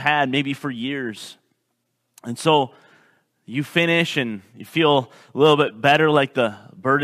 had maybe for years. And so you finish and you feel a little bit better, like the burden's